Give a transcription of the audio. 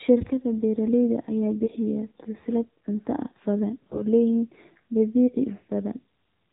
Shirkadaha beeralayda ayaa bixiya silsilado cuntooyin badan leh badeecooyin badan.